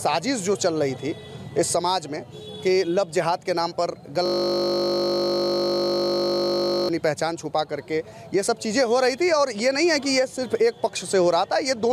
साजिश जो चल रही थी इस समाज में कि लफ जिहाद के नाम पर गलत अपनी पहचान छुपा करके ये सब चीज़ें हो रही थी और ये नहीं है कि ये सिर्फ एक पक्ष से हो रहा था ये